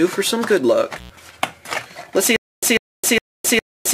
for some good luck. Let's see if